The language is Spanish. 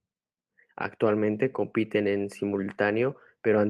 Actualmente compiten en simultáneo, pero